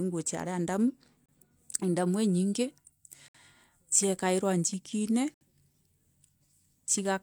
i ngûo chiari a ndamû a infamû inyingi icia ikairwa njikine chigakara